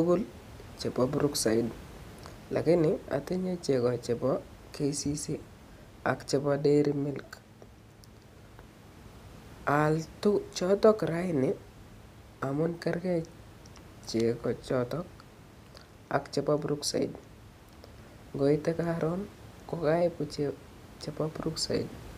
tukul chebo brookside lakini otinyee cheko chebo KCC ak chebo dairy milk aal choton raani amun kergee cheko choton ak chebo brookside koite koron koibu chebo brookside